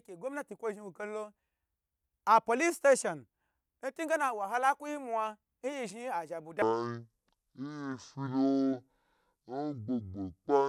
zhni kakan lo apolke station nhngena ku yi mwa nyi zhni a zhabu dayi nyifilo ngbe gbe kpai